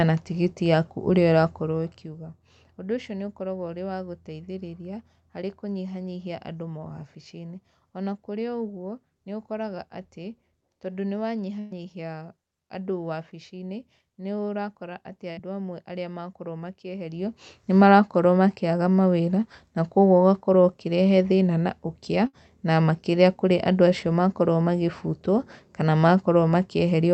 na tigiti yaku ũrĩa ĩrakorwo ĩkiuga. Ũndũ ũcio nĩ ũkoragwo ũrĩ wa gũteithĩrĩria harĩ kũnyihanyihia andũ mawabici-inĩ, ona kũrĩ o ũguo, nĩ ũkoraga atĩ tondũ nĩ wanyihanyihia andũ wabici-inĩ, nĩ ũrakora atĩ andũ amwe arĩa makorwo makĩeherio, nĩ marakorwo makĩaga mawĩra, na koguo ũgakorwo ũkĩrehe thĩna na ũkĩa, na makĩria kũrĩ andũ acio makorwo makĩbutwo, kana makorwo makĩeherio